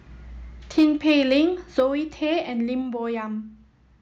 Tin Pei Ling Zoe Tay and Lim Bo Yam